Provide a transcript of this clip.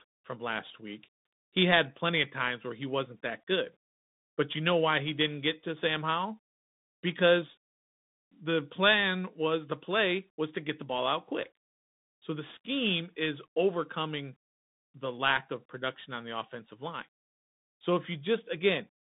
from last week, he had plenty of times where he wasn't that good. But you know why he didn't get to Sam Howell? Because the plan was the play was to get the ball out quick. So the scheme is overcoming the lack of production on the offensive line. So if you just again,